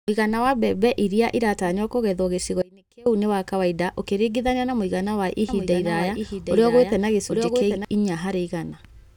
Mũigana wa mbembe iria iratanywo kũgethwo gĩcigo-inĩ nĩ wa kawaida ũkiringithania na mũigana wa ihinda iraya ũrĩa ũgũĩte na gĩcunjĩ kĩa inya harĩ igana.